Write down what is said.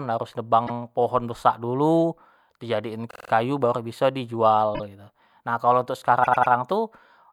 harus nebang pohon besak dulu di jadiin kayu baru biso di jual gitu, nah kalo untuk sekarang tu